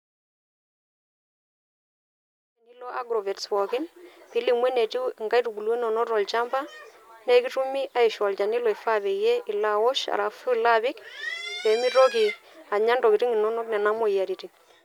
aiboinye kuna moyiaritin. Amu tenilo agrovets pookin, pilimu enetiu inkaitubulu inonok tolchamba, nekitumi aishoo olchani loifaa peyie ilo awosh ashu ilo apik, pemitoki anya ntokiting inonok nena moyiaritin.